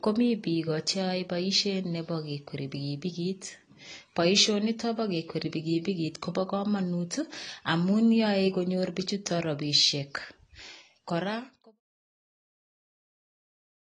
komi bik cheyoe boisiet nebo kekweri pikipikit. Boisionito bo kekweri pikipikit, koba kamanut ii amun yae konyor pichuton rapisiek. Kora koba kamanut kopune pik ii